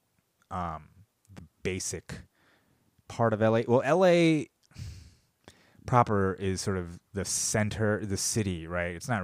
um, the basic part of LA. Well, LA proper is sort of the center, the city, right? It's not